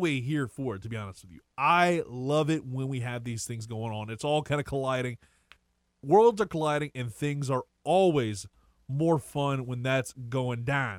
way here for it, to be honest with you. I love it when we have these things going on. It's all kind of colliding. Worlds are colliding, and things are always more fun when that's going down.